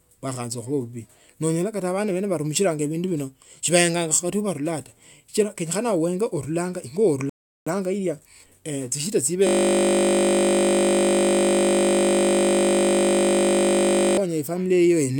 bwakhaanza khubaa bubii nonyola kata bana bebe bunimishalanga bindu bino shibanganga kata ao banila taa kenyakhana liengo unilanga ena. Onilanga chsida chibeko khukhonya efamily iyo